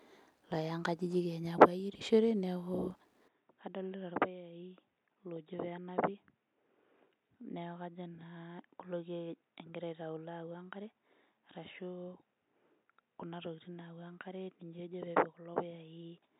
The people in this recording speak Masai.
looya nkajijik enye apuo ayierishore neaku kadolita irpuyai loojo penapi neku kajo naa kulo kiek engira aitau loyawua enkare arashu kuna tokiting' nayawua enkare ninye ejo peepik kulo puyai